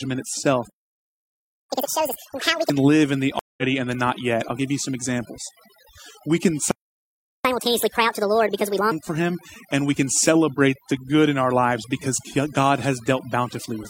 itself because it shows us how we can live in the already and the not yet. I'll give you some examples. We can simultaneously cry out to the Lord because we long for Him, and we can celebrate the good in our lives because God has dealt bountifully with